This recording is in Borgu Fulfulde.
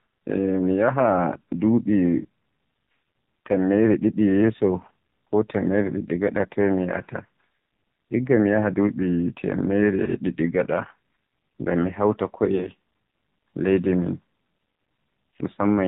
e mi yaha dubi tammere ɗiɗi yeso e tammere ɗili gaɗa. Igga mi yaha duɓi tammere ɗiɗi gaɗa ngam mi hauta ko'e leydi men. Musamman